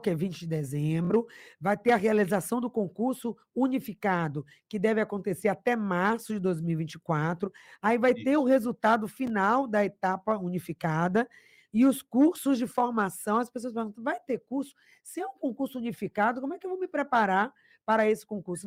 que é 20 de dezembro, vai ter a realização do concurso unificado, que deve acontecer até março de 2024. Aí vai Isso. ter o resultado final da etapa unificada e os cursos de formação. As pessoas perguntam: vai ter curso? Se é um concurso unificado, como é que eu vou me preparar para esse concurso?